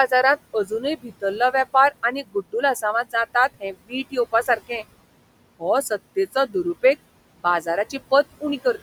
बाजारांत अजुनूय भितरलो वेपार आनी गुड्डलसांवां जातात हें वीट येवपासारकें. हो सत्तेचो दुरुपेग बाजाराची पत उणी करता